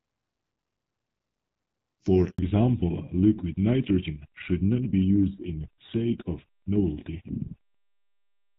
For example liquid nitrogen should not be used for the sake of novelty.